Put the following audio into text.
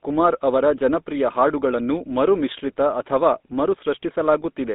ಕುಮಾರ್ ಅವರ ಜನಪ್ರಿಯ ಹಾಡುಗಳನ್ನು ಮರು ಮಿಶ್ರಿತ ಅಥವಾ ಮರುಸೃಷ್ಟಿಸಲಾಗುತ್ತಿದೆ.